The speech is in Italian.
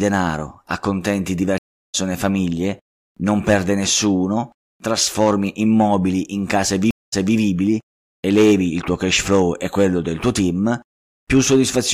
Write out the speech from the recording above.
denaro, accontenti diverse persone e famiglie, non perde nessuno, trasformi immobili in case vivibili, elevi il tuo cash flow e quello del tuo team, più soddisfazioni